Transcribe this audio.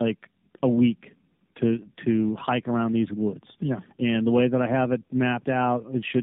like a week to to hike around these woods. Yeah. And the way that I have it mapped out, it should